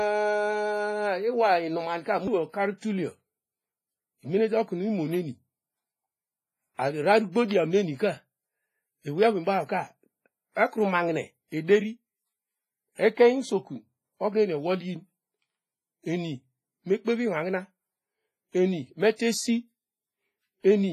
a- a mukpro idedem oho mu ya evu mujama a- a iwar inumanka nu owey ka tulio imenete okun imoneni nu arar gbodiom neni ka ewey evu baw ka ekru mahine gbodiom neni ka ewey evu baw ka ekru mahine ederi ekein usokun oknu ewey ewolyin eni mekpev ihanhina eni meta esi eni